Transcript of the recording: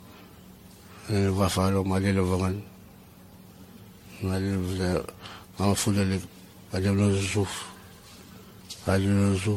Madina vaf fanong madina vangaan madi vaze mam a funalik madina zuzuf madina zuzuf